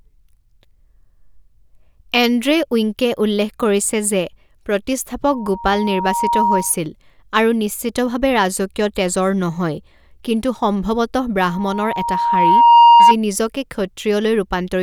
Andrae উইঙ্কে উল্লেখ কৰিছে যে প্ৰতিষ্ঠাপক গোপাল নিৰ্বাচিত হৈছিল, আৰু নিশ্চিতভাৱে ৰাজকীয় তেজৰ নহয় কিন্তু সম্ভৱতঃ ব্ৰাহ্মণৰ এটা শাৰী যি নিজকে ক্ষত্ৰিয়লৈ ৰূপান্তৰিত